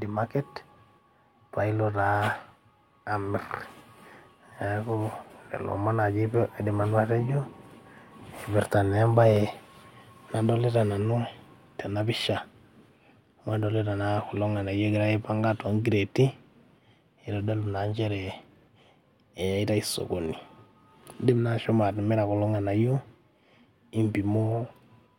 market pailo taa amirr neku lelo omon naaji aidim nanu atejo ipirta naa embaye nadolita nanu tena pisha amu adolita naa kulo ng'anayio egirae aipanga tonkireeti eitodolu naa nchere eyaitae sokoni indim naa ashomo atimira kulo ng'anayio impimoo